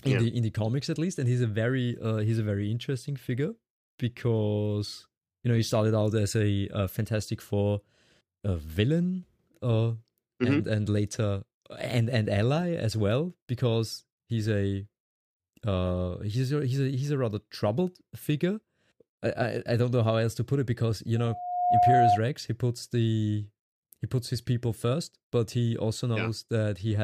in yeah. the in the comics at least. And he's a very uh, he's a very interesting figure because you know he started out as a, a Fantastic Four a uh, villain, uh, mm-hmm. and and later and and ally as well because he's a uh, he's a, he's a, he's a rather troubled figure. I, I I don't know how else to put it because you know Imperius Rex he puts the he puts his people first, but he also knows yeah. that he